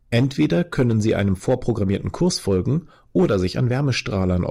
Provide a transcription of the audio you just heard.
Entweder können sie einem vorprogrammierten Kurs folgen oder sich an Wärmestrahlern